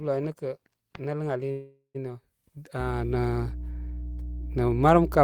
ai nə kə nɨt lən ali nə áa nə nə marəm kam, e